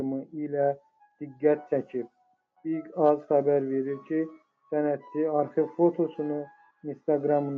ilə diqqət çəkib. Big Az xəbər verir ki, sənətçi arxiv fotosunu Instagramında